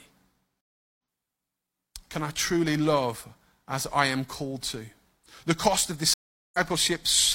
Can I truly love as I am called to? The cost of discipleship